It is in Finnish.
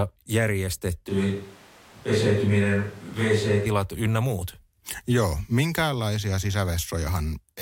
järjestetty, peseytyminen, WC-tilat ynnä muut? Joo, minkäänlaisia sisävessojahan